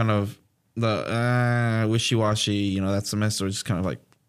kind of the uh, wishy washy, you know, that semester was just kind of like,